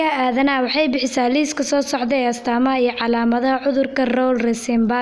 Aadanaha waxay bixisaa liiska soo socda ee astamaha iyo calaamadaha cudurka Rowle Rosenbaga.